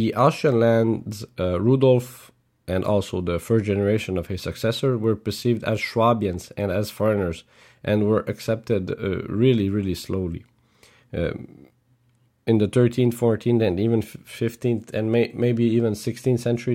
the Austrian lands, uh, Rudolf and also the first generation of his successor were perceived as Schwabians and as foreigners and were accepted uh, really, really slowly. Um, in the 13th, 14th, and even 15th, and may, maybe even 16th century,